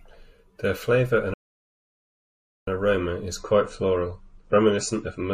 Their flavour and aroma is quite floral, reminiscent of musk perfume.